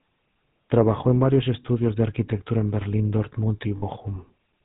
Trabajó en varios estudios de arquitectura en Berlín, Dortmund y Bochum.